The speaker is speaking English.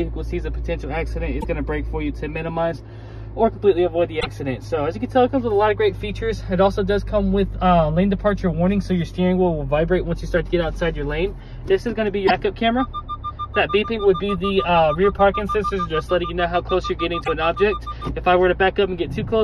vehicle sees a potential accident, it's going to brake for you to minimize or completely avoid the accident. So as you can tell, it comes with a lot of great features. It also does come with uh, lane departure warning, so your steering wheel will vibrate once you start to get outside your lane. This is gonna be your backup camera. That beeping would be the uh, rear parking sensors, just letting you know how close you're getting to an object. If I were to back up and get too close,